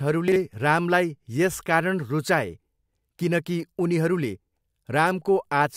रामलाई यसकारण रुचाए किनकि उनीहरूले रामको